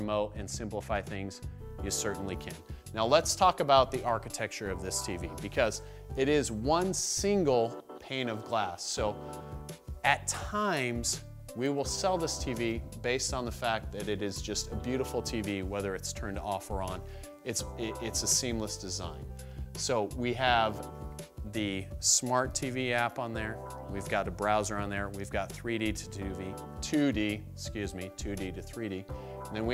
remote and simplify things, you certainly can. Now let's talk about the architecture of this TV because it is one single pane of glass. So at times, we will sell this TV based on the fact that it is just a beautiful TV, whether it's turned off or on. It's, it's a seamless design. So we have the smart TV app on there. We've got a browser on there. We've got 3D to 2D, 2D, excuse me, 2D to 3D. And then we